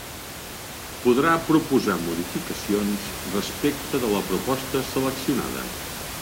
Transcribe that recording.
Podrà proposar modificacions respecte de la proposta seleccionada.